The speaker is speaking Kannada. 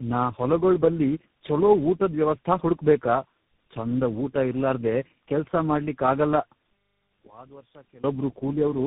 ನಾ ಹೊಲಗೊಳ್ ಬಲ್ಲಿ ಛೊಲೋ ಊಟದ್ ವ್ಯವಸ್ಥಾ ಹುಡಕ್ಬೇಕ. ಛಂದ ಊಟಾ ಇರ್ಲಾರ್ದೇ ಕೆಲ್ಸಾ ಮಾಡ್ಲಿಕ್ ಆಗಲ್ಲಾ, ಹ್ವಾದ್ ವರ್ಷ ಕೆಲೊಬ್ರು ಕೂಲಿಯವ್ರು